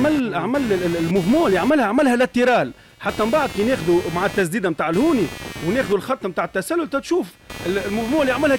عمل عمل الموفمون اللي عملها عملها لاتيرال حتى من بعد كي ناخذوا مع التسديده نتاع الهوني وناخذوا الخط نتاع التسلل تشوف الموفمون اللي عملها